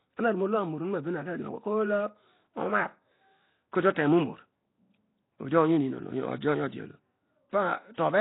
anadighi nokpo anogho gha naburu nor ohuna be ooy olo unaar kotengio ma burbunor odi ony oni ole. ode olo pa tobhel